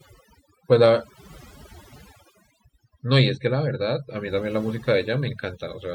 Pues la- no, y es que la verdad, a mí también la música de ella me encanta. O sea,